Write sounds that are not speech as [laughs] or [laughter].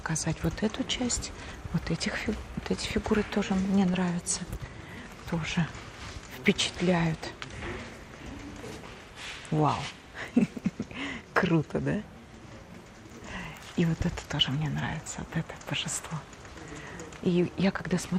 показать вот эту часть. Вот, этих, вот эти фигуры тоже мне нравятся. Тоже впечатляют. Вау. [laughs] Круто, да? И вот это тоже мне нравится, вот это божество. И я когда смотрю